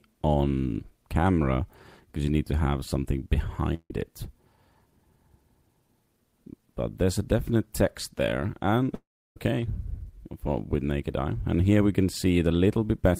on camera because you need to have something behind it. But there's a definite text there and okay for, with naked eye. And here we can see it a little bit